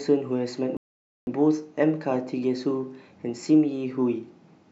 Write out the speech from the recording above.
Who has Met Both M Karthigesu and SIM Yi Hui